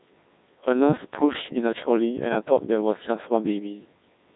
A nurse pushed in the trolley and I thought there was just one baby